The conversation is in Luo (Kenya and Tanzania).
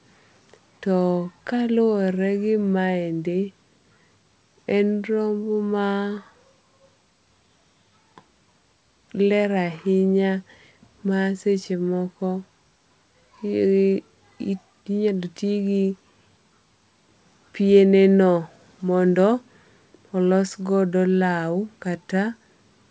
to kaslueore gi maendi, en rombo ma ler ahinya maseche moko inyalo ti gi pieneneno mondo olosgo law kata